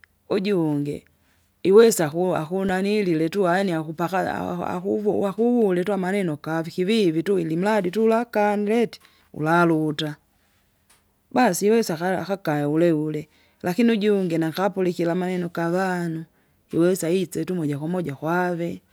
ujungi iwesa aku- akunanilile tuwania akupaka aha- akuvu wakuwule tu amaneno kavi kivivi tu ilimradi tulaka nileti, ulaluta. Basi iwesa akaya akayauleule lakini ujungi nakapulikira amaneneo kavanu, iwesa ise tu mojakwamoja kwave.